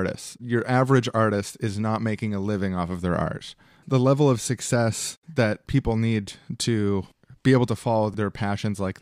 artists. Your average artist is not making a living off of their art the level of success that people need to be able to follow their passions like